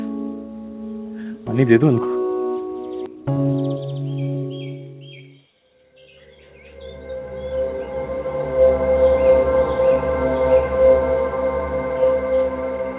पानी दे दो उनको